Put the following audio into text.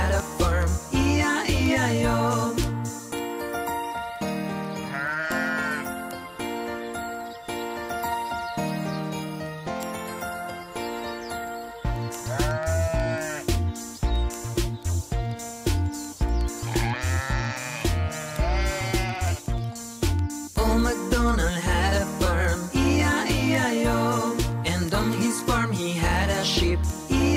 farm he had a sheep